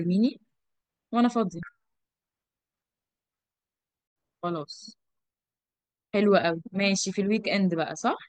وكلميني وانا فاضيه خلاص حلوه قوي ماشي في الويك اند بقى صح